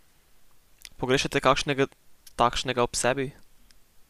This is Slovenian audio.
Pogrešate kakšnega takšnega ob sebi?